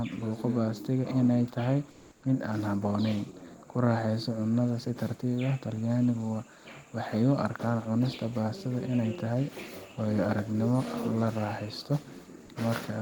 inaa la dhuuqo bastada inay tahay mid aan habboonayn. Ku raaxayso cunnadaada si tartiib ah. Talyaanigu waxay u arkaan cunista bastada inay tahay waayo-aragnimo la raaxaysto, markaa